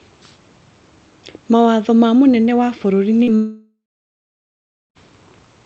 Mawatho ma mũnene wa bũrũri nĩ